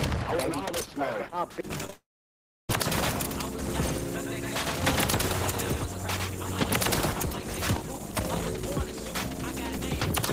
I'm